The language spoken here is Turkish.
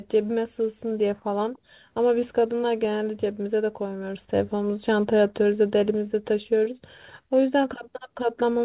cebime sığsın diye falan. Ama biz kadınlar genelde cebimize de koymuyoruz. Telefonumuzu çantaya atıyoruz ya da elimizde taşıyoruz. O yüzden katlanıp katlanmaması